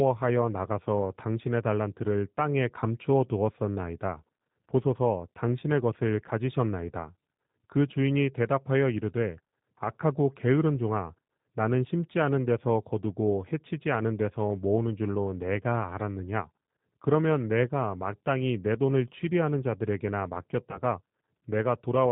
두려워하여 나가서 당신의 달란트를 땅에 감추어 두었었나이다. 보소서 당신의 것을 가지셨나이다. 그 주인이 대답하여 이르되 악하고 게으른 종아 나는 심지 않은 데서 거두고 해치지 않은 데서 모으는 줄로 내가 알았느냐. 그러면 내가 마땅히 내 돈을 취리하는 자들에게나 맡겼다가 내가 돌아와서